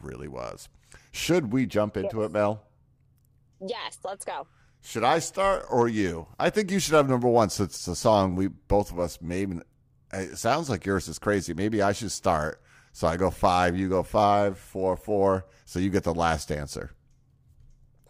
really was. Should we jump into yes. it, Mel? Yes, let's go. Should I start or you? I think you should have number one since it's a song we both of us maybe. It sounds like yours is crazy. Maybe I should start. So I go five, you go five, four, four. So you get the last answer.